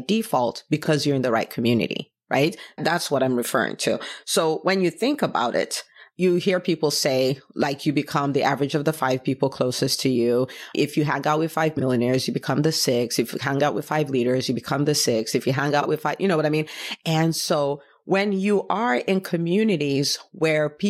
default because you're in the right community, right? Mm-hmm. That's what I'm referring to. So when you think about it, you hear people say, like, you become the average of the five people closest to you. If you hang out with five millionaires, you become the six. If you hang out with five leaders, you become the six. If you hang out with five, you know what I mean? And so when you are in communities where